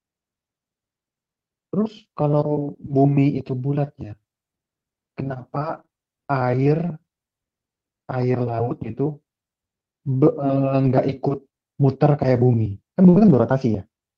Terus kalau bumi itu bulat ya, kenapa air air laut itu be- eh, nggak ikut muter kayak bumi? Kan bumi kan berotasi ya.